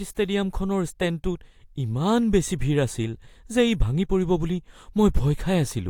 ষ্টেডিয়ামখনৰ ষ্টেণ্ডটোত ইমান বেছি ভিৰ আছিল যে ই ভাঙি পৰিব বুলি মই ভয় খাই আছিলোঁ